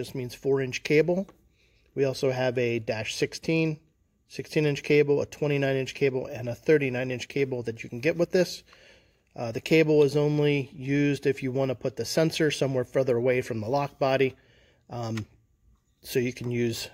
just means 4-inch cable. We also have a dash 16, 16-inch cable, a 29-inch cable, and a 39-inch cable that you can get with this. Uh, the cable is only used if you want to put the sensor somewhere further away from the lock body. Um, so you can use,